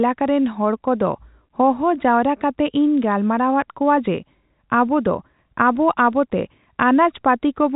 ᱮᱞᱟᱠᱟ ᱨᱮᱱ ᱦᱚᱲᱠᱚᱫᱚ ᱦᱚᱦᱚ ᱡᱟᱣᱨᱟ ᱠᱟᱛᱮᱜ ᱤᱧ ᱜᱟᱞᱢᱟᱨᱟᱣᱟᱫ ᱠᱚᱣᱟ ᱡᱮ ᱟᱵᱩᱫᱚ ᱟᱵᱚ ᱟᱵᱚᱛᱮ ᱟᱸᱟᱡ ᱯᱟᱛᱤ ᱠᱚᱵᱚᱱ